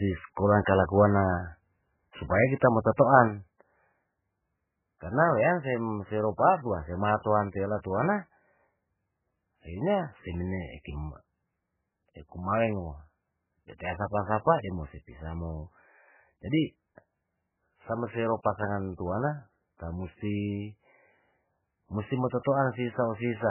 skolan kalakuan na supaya kita mo totoan karna wayan sero par tua sematoan tela tuana akhirnya semine ekim ekumarengwa teta sapa sapa dea mosepisa mo jadi samasero pasangan tuana tamusti musti mo totoan sisa o sisa